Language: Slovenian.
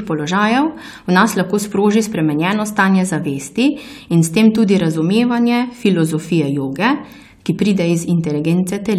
položajev, v nas lahko sproži spremenjeno stanje zavesti in s tem tudi razumevanje filozofije joge, ki pride iz inteligence